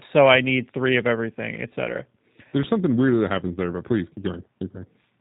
so i need three of everything etc there's something weird that happens there but please keep going keep going